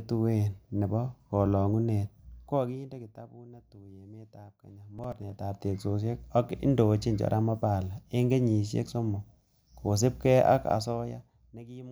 tuen nebo kolungunet, kokinde kitabut netui emetab Kenya mornetab teksosiek ak ne indonchin Joram opala en kenyisiek somok kosiibge ak asoya